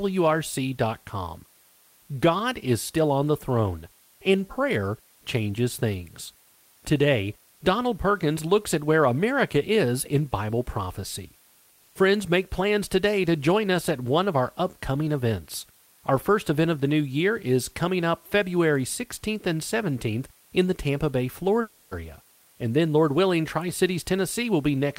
SWRC.com. God is still on the throne, and prayer changes things. Today, Donald Perkins looks at where America is in Bible prophecy. Friends, make plans today to join us at one of our upcoming events. Our first event of the new year is coming up February 16th and 17th in the Tampa Bay, Florida area. And then, Lord willing, Tri Cities, Tennessee will be next